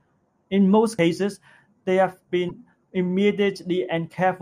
In most cases, they have been immediately and carefully